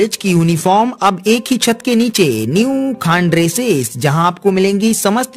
की यूनिफॉर्म अब एक ही छत के नीचे न्यू खान ड्रेसेस जहां आपको मिलेंगी समस्त